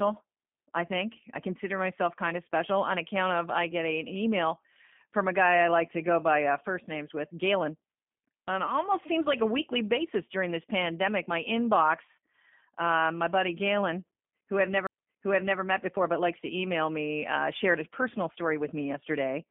I think I consider myself kind of special on account of I get an email from a guy I like to go by uh, first names with, Galen. On almost seems like a weekly basis during this pandemic, my inbox, uh, my buddy Galen, who I've never met before but likes to email me, uh, shared a personal story with me yesterday